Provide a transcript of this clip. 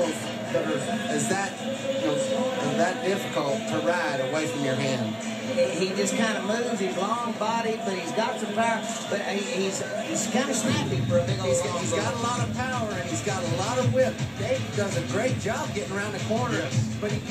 that are as that you know, that difficult to ride away from your hand. He just kind of moves. He's long bodied, but he's got some power. But he's he's kind of snappy for a big old. He's, got, he's got a lot of power and he's got a lot of whip. Dave does a great job getting around the corner, yes. but he